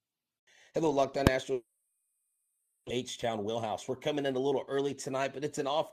Hello, Locked On Astros H Town Wheelhouse. We're coming in a little early tonight, but it's an off